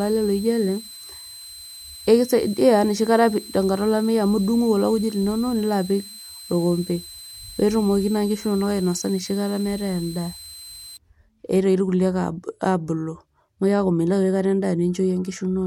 olale laijio ele ekisaidia tenkata olameyu amu idung'u kulo kujit linonok nilo apiik olkompe petumoki nkishu inonok ainosa enoshi kata metaii endaa pitoki ilkuliee abulu amu milau aikata endaa nibjo nkishu